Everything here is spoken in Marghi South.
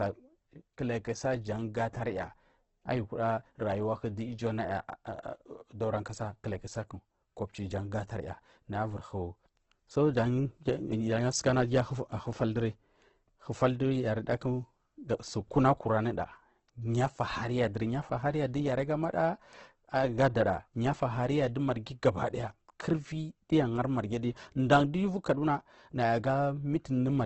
kilakisa jan gatayar ayukuda rayuwa ku du iju anaya udorun kasa kopchi jan gata yar naya ivirhu jan sukuna giu ahufal du kilakisa duri hufal du yariya su kuna ku anuda yu afabariya duri ari du yari ga abada du yari gu adada fahari du marghi gabakidaya kuna giu angari marghi adi dan giyu hai kaduna naya aga metin unu